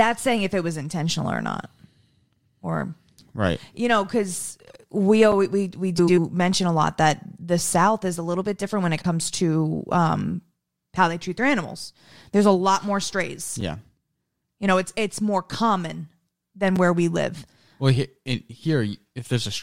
That's saying if it was intentional or not, or right. You know, because we always, we we do mention a lot that the South is a little bit different when it comes to um, how they treat their animals. There's a lot more strays. Yeah. You know, it's it's more common than where we live. Well, here, if there's a